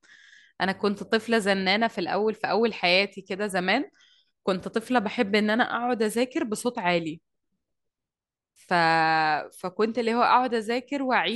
انا كنت طفلة زنانة في الاول في اول حياتي كده زمان كنت طفلة بحب ان انا اقعد اذاكر بصوت عالي ف... فكنت اللي هو اقعد اذاكر واعيد